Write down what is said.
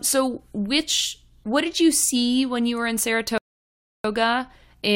so which what did you see when you were in Saratoga?